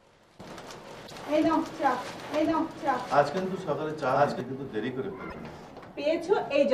এই নাও চা আজ কিন্তু সকালে চা দিতে কিন্তু দেরি করে পেয়েছো এই